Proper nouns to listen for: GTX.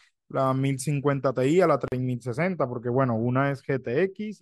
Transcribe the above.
la 1050 Ti a la 3060 porque bueno, una es GTX